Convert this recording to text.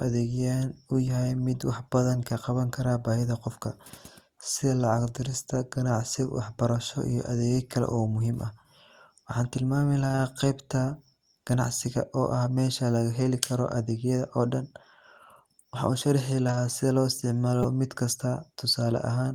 adegyaxan uyaxay mid wax badan kaqawankaro baxida gofka, si lacag dirista ganacsi wax barasho iyo adegyo kale oo muxiim ah, waxan tilmami laxa gebta ganacsiga o ah mesha lagaxeli karoo adegyada oo dan, waxan u sharxi laxaa sidhi loisticmalo mid kasta, tusaala ahan